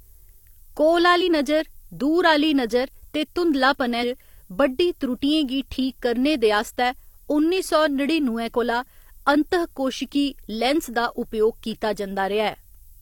कोल आह्‌ली नजर, दूर आह्‌ली नजर ते धुंधलापनै च बड्डी त्रुटियें गी ठीक करने दे आस्तै उन्नी सौ नड़िनुए कोला अंतःकोशिकी लैंस्स दा उपयोग कीता जंदा रेहा ऐ।